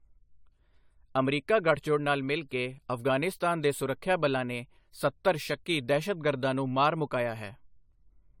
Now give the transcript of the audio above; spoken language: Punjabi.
ਅਮਰੀਕਾ ਗੱਠਜੋੜ ਨਾਲ ਮਿਲ ਕੇ ਅਫ਼ਗ਼ਾਨਿਸਤਾਨ ਦੇ ਸੁਰੱਖਿਆ ਬਲਾਂ ਨੇ ਸੱਤਰ ਸ਼ੱਕੀ ਦਹਿਸ਼ਤਗਰਦਾਂ ਨੂੰ ਮਾਰ ਮੁਕਾਇਆ ਹੈ।